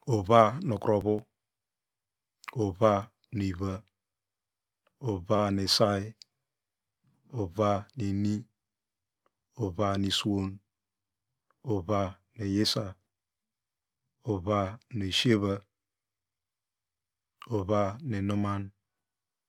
uva nukru ovu uva nu iva uva nu isai uva nu ini uva nu iswon uva nu iyisa uva nu isheva uva nu inuman